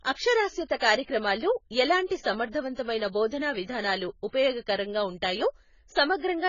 అక్షరాస్యతా కార్యక్రమాల్లో ఎలాంటి సమర్థవంతమైన బోధనావిధానాలు ఉపయోగకరంగా ఉంటాయో సమగ్రంగా